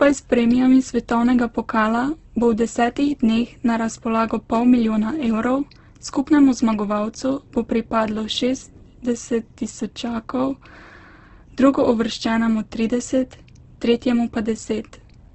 s premijami svetovnega pokala bo v desetih dneh na razpolago pol milijona evrov, skupnemu zmagovalcu bo pripadlo šestdeset tisočakov, drugouvrščenemu trideset, tretjemu pa deset.